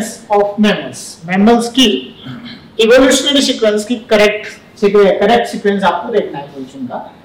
of mammals mammals की evolutionary sequence की correct correct sequence आपको देखना है इवोल्यूशन का